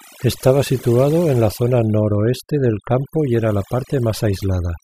Estaba situado en la zona noroeste del campo y era la parte más aislada.